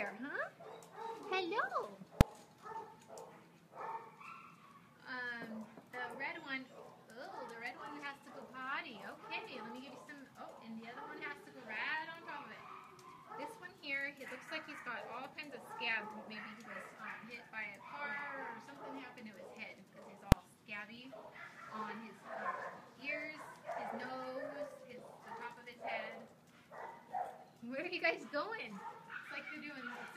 huh? Hello. Um, the red one, oh, the red one has to go potty. Okay, let me give you some, oh, and the other one has to go right on top of it. This one here, he looks like he's got all kinds of scabs. Maybe he was um, hit by a car or something happened to his head because he's all scabby on his uh, ears, his nose, Where are you guys going? It's like you're doing